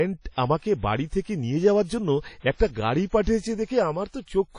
আমাকে বাড়ি থেকে নিয়ে যাওয়ার জন্য একটি গাড়ি পাঠিয়েছে দেখে আমার তো চক্ষু